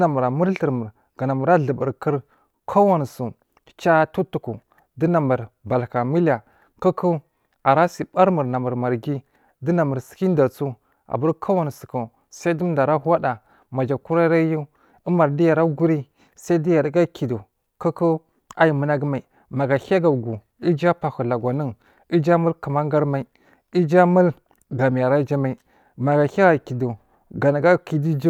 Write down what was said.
dunamur a mul turmur ga namur a duburkuv kowaniso ca towtukudu namur batuka miliya kowoku arasi barimur namur marghi suka da so aburi kowaniso sai duda arahuda maja kura arayu umari diya araguri sai diya aruga kidu kowoku ayi munagu mai maga hiya gag u iju abahu lagu anwun iju amul kumaga mai iju a mul ga miyi arajamai maga a hiya ga kidu ga nagu akidu iju